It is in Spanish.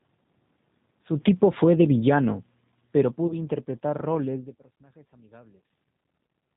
Su tipo fue de villano, pero pudo interpretar roles de personajes amigables.